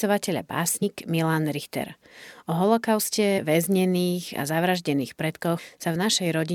spisovateľ a básnik Milan Richter. O holokauste, väznených a zavraždených predkoch sa v našej rodine